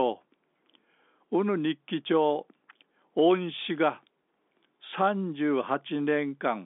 帳この日記帳恩師が38年間